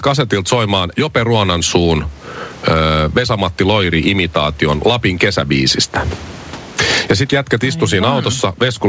kasetilta soimaan Jope Ruonansuun öö, Vesamatti Loiri imitaation Lapin kesäbiisistä. Ja sitten jätkät istu siinä autossa, Vesku